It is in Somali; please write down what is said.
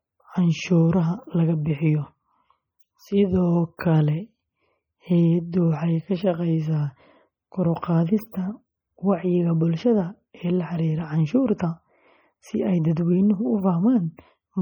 canshuuraha laga bixiyo; sidoo kale hay’addu waxay ka shaqeysaa kor u qaadista wacyiga bulshada ee la xiriira canshuurta, si ay dadweynuhu u fahmaan